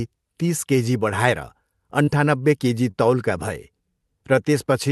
तिस केजी बढाएर अन्ठानब्बे केजी तौलका भए र त्यसपछि